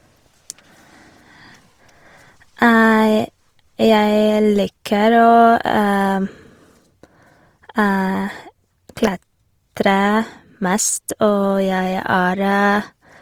Jeg liker å klatre, mest, og jeg er